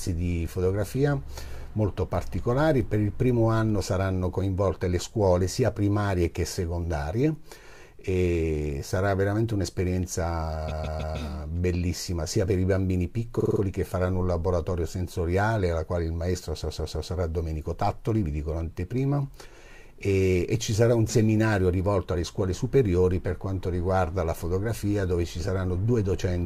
di fotografia molto particolari, per il primo anno saranno coinvolte le scuole sia primarie che secondarie e sarà veramente un'esperienza bellissima sia per i bambini piccoli che faranno un laboratorio sensoriale alla quale il maestro sarà Domenico Tattoli, vi dico l'anteprima, e, e, ci sarà un seminario rivolto alle scuole superiori per quanto riguarda la fotografia dove ci saranno due docenti